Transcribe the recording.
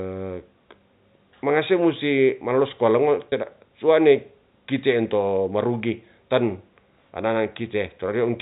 mangase musti ma lolos skolah ngo tera suwa'ne kite ento marugi tan anak-anak kite, to rio'ong